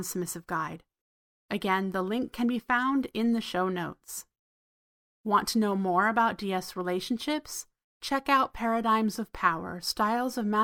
Submissive Guide. Again, the link can be found in the show notes. Want to know more about DS relationships? Check out Paradigms of Power Styles of Master